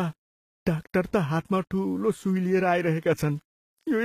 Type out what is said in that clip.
Doctor त हातमा ठुलो सुई लिएर आइरहेका छन्। यो